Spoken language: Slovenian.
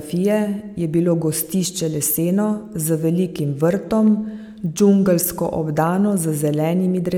je bilo gostišče leseno, z velikim vrtom, džungelsko obdano z zelenimi